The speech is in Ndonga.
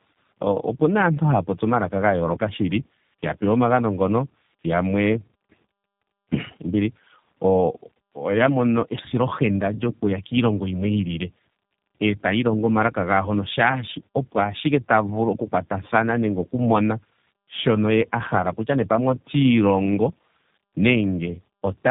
O- Opena aantu haya popi omalaka ga yooloka shili. ya pewa omagano ngono. yamwe, ombili oya mono esilohenda lyokuya kiilongo yimwe yiilile. Etaya ilongo omalaka gaahono shaashi opo ashike ta vulu oku kwatathana nenge oku mona shono ye a hala. okutya nee pamwe ota ilongo. nenge ota